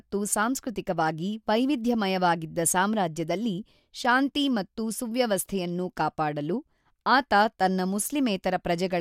ಮತ್ತು ಸಾಂಸ್ಕೃತಿಕವಾಗಿ ವೈವಿಧ್ಯಮಯವಾಗಿದ್ದ ಸಾಮ್ರಾಜ್ಯದಲ್ಲಿ ಶಾಂತಿ ಮತ್ತು ಸುವ್ಯವಸ್ಥೆಯನ್ನು ಕಾಪಾಡಲು, ಆತ ತನ್ನ ಮುಸ್ಲಿಮೇತರ ಪ್ರಜೆಗಳ